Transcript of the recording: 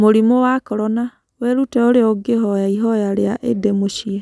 Mũrimũ wa Korona: Wĩrute ũrĩa ũngĩhoya ihoya rĩa Idi mũciĩ